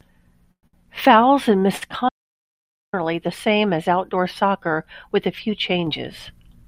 Fouls and misconducts generally the same as outdoor soccer with a few changes.